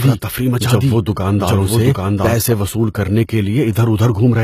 افراتفری مچا دی جب وہ دکانداروں سے پیسے وصول کرنے کے لیے ادھر ادھر گھوم رہے